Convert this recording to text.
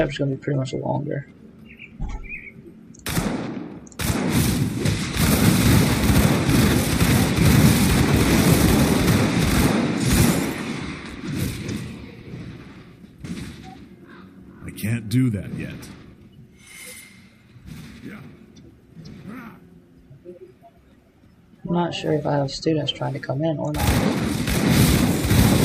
chapter is going to be pretty much longer. I can't do that yet. I'm not sure if I have students trying to come in or not.